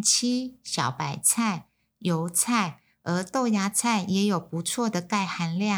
七、小白菜、油菜，而豆芽菜也有不错的钙含量。